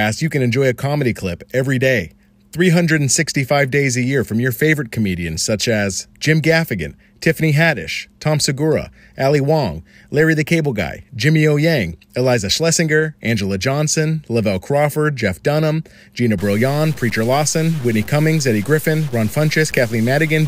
you can enjoy a comedy clip every day, 365 days a year from your favorite comedians such as Jim Gaffigan, Tiffany Haddish, Tom Segura, Ali Wong, Larry the Cable Guy, Jimmy O Yang, Iliza Shlesinger, Anjelah Johnson, Lavelle Crawford, Jeff Dunham, Gina Brillon, Preacher Lawson, Whitney Cummings, Eddie Griffin, Ron Funches, Kathleen Madigan,